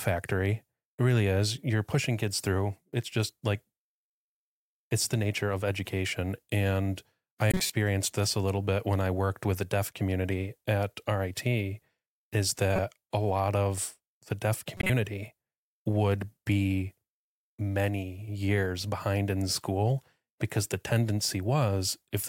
factory. It really is. You're pushing kids through. It's just like it's the nature of education. And I experienced this a little bit when I worked with the deaf community at RIT, is that a lot of the deaf community would be many years behind in school because the tendency was if